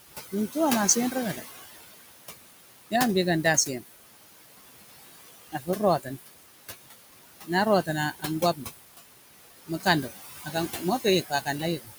nthiowama asiralé dé. Yala mbhiické ndi asiré, afu rotini. Na rotini an-an gobma. Mu kando, akane-mo fé yick akane la yick mo,